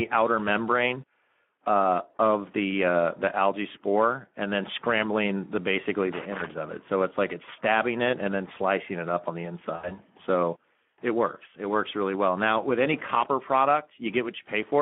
the outer membrane uh, of the uh, the algae spore and then scrambling the basically the innards of it. So it's like it's stabbing it and then slicing it up on the inside. So it works. It works really well. Now with any copper product, you get what you pay for.